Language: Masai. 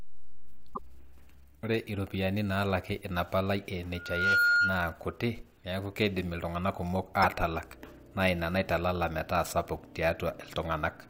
ore iropiyiani naalaki ina palai e nhif naa kuti neeku keidim iltung'anak kumok aatalak naaina naitalala metaa sapuk tiatwa iltung'anak